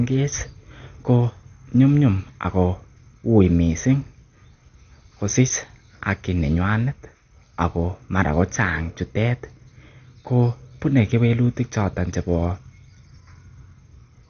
mengech konyumnyum ago uiy mising kosich haki nenywan ago mara kochang chutet ko bune kewelutik choton chebo